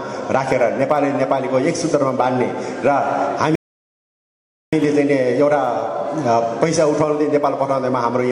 राखेर नेपाली नेपालीको एक सूत्रमा बाँध्ने र हामीले चाहिँ एउटा पैसा उठाउँदै नेपाल पठाउँदैमा हाम्रो